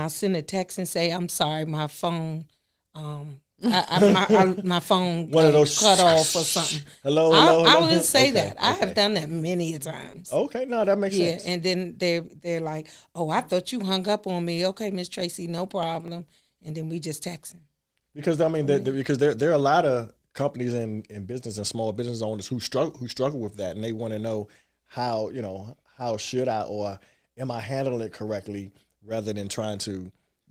I'll send a text and say, "I'm sorry, my phone." Um, I, I, my, I, my phone One of uh, those cut off or something. Hello, hello, hello. I, wouldn't say okay, that. Okay. I have done that many times. Okay, no, that makes yeah, sense. Yeah, and then they they're like, "Oh, I thought you hung up on me." Okay, Miss Tracy, no problem. And then we just texting. Because I mean, because there there are a lot of companies and in, in business and small business owners who struggle who struggle with that, and they want to know how you know how should I or am I handling it correctly? rather than trying to